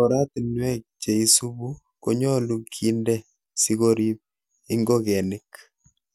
Oratinwek cheisibu konyolu kinde sikorib ingogenik.